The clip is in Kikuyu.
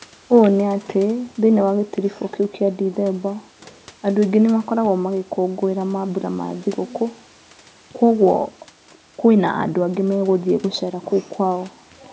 Ũũ nĩ atĩ thĩ~inĩ wa gĩtiribu kĩu kia ndithemba andũ aingĩ nĩ makoragwo magĩkũngũĩra mambura ma thigũkũ. Kogwo kwĩ na andũ angĩ magũthiĩ gũcera kũu kwao.